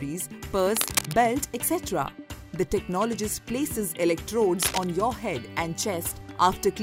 purse, belt, etc. The technologist places electrodes on your head and chest after